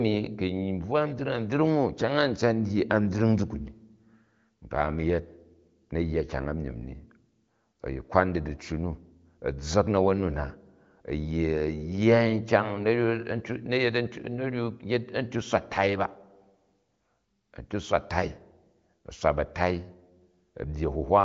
hmi ku̱ a brwa a̱mbyriny, a̱mbrying u̱ kayang a u cat n dyi a brying nzuk u mi, nkpa a̱mi yet na̱ yya kyang a mymi ni, a kwan di diccu nu, a̱ zza̱k na̱won nu na a̱ yya nkyany, na̱ ryok yat a̱ntyok swat tai bu, a̱ntyuk swat tai, a̱ swat ba̱tai, a̱ byyi a̱huhwa